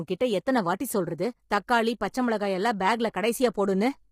உன் கிட்ட எத்தனை வாட்டி சொல்றது தக்காளி, பச்சை மிளகாயெல்லாம் பேக்குல கடைசியா போடுன்னு!